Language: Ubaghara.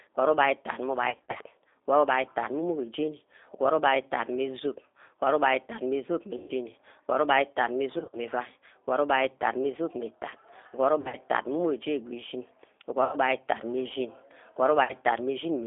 ogwad ubara itat meh umo̱-jeni, ogwad ubara itat meh zup, ogwad ubara itat meh zup mmeh jeni, ugwod ubara itat meh zup mmeh iuai, ogwad ubara itat mmeh zup mmeh itat, ogwod ubara itat mmeh umogo shin ge shini, ogwod ubara itat meh shin, ugud ubara itat meh shin meh